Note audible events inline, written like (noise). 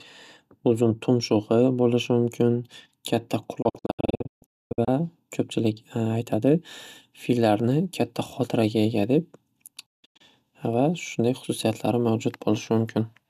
uzun tumshug‘i bo‘lishi mumkin. Katta quloqlari v- va ko‘pchilik (hesitation) aytadi: "Fillarni katta hotirga ega" deb (noise) va shunday hususiyatlari mavjud bo‘lishi mumkin.